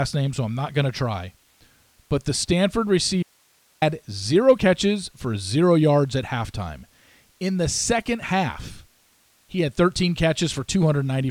name, so I'm not going to try but the Stanford receiver had zero catches for zero yards at halftime. In the second half, he had 13 catches for 294